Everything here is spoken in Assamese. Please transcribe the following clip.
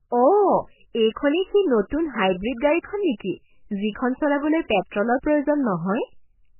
অঁ! এইখনেই সেই নতুন হাইব্ৰিড গাড়ীখন নেকি যিখন চলাবলৈ পেট্ৰলৰ প্ৰয়োজন নহয়?